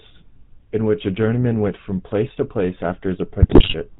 in which a journeyman went from place to place after his apprenticeship,